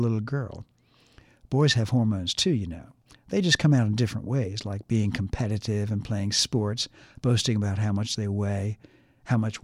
little girl. Boys have hormones too, you know. They just come out in different ways, like being competitive and playing sports, boasting about how much they weigh, how much